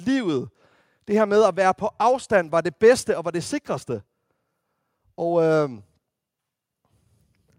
livet. Det her med at være på afstand var det bedste og var det sikreste. Og, øh,